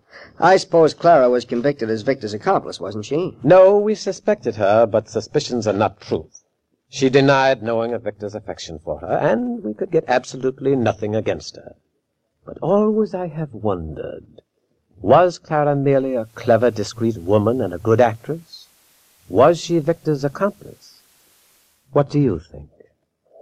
I suppose Clara was convicted as Victor's accomplice, wasn't she? No, we suspected her, but suspicions are not proof. She denied knowing of Victor's affection for her, and we could get absolutely nothing against her. But always I have wondered was Clara merely a clever, discreet woman and a good actress? Was she Victor's accomplice? What do you think?